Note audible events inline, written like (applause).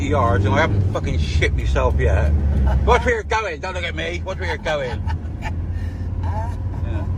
yards and I haven't fucking shit myself yet. (laughs) Watch where you're going, don't look at me. Watch where you're going.